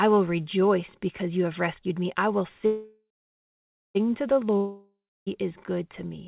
I will rejoice because you have rescued me. I will sing to the Lord he is good to me.